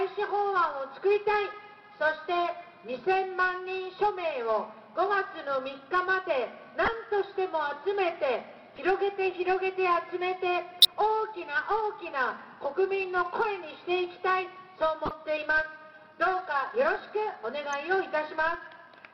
止法案を作りたいそして2000万人署名を5月の3日まで何としても集めて広げて広げて集めて大きな大きな国民の声にしていきたいそう思っていますどうかよろしくお願いをいたします